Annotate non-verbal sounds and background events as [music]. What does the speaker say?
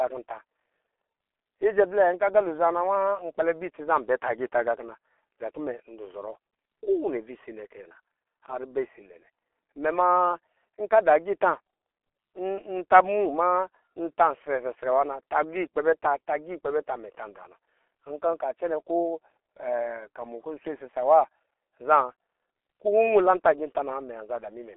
kɔ nt ijɛ blɛ nkɔ agalo aza na wa nkpɛlɛ bɛ itsi nbɛ ta agita gakina nga kɔ mɛ dɔ zɔrɔ kowuni avisi mɛ kɛ nɛ nɛ na har bɛ isa ilɛ nɛ mɛ ma nkɔ adɔ agita [hesitation] mɛ nla bɔ mu ama ntan srɛ srɛ srɛ wa na nta gi kp ɛ bɛ ta, ta gi kpɛ bɛ ta mɛ tan da wana nkɔ nka cɛnɛ ko [hesitation] ka mo isisa wa za ko nwalo kɔ nkp ɛ tan agita nawa a dame imɛ